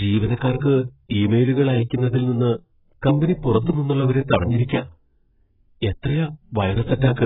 ജീവനക്കാർക്ക് ഇമെയിലുകൾ അയയ്ക്കുന്നതിൽ നിന്ന് കമ്പനി പുറത്തു നിന്നുള്ളവരെ തടഞ്ഞിരിക്കാ. എത്രയാ വൈറസ് അറ്റാക്ക്!